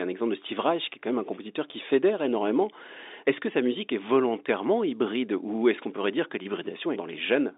un exemple de Steve Reich, qui est quand même un compositeur qui fédère énormément. Est-ce que sa musique est volontairement hybride ou est-ce qu'on pourrait dire que l'hybridation est dans les gènes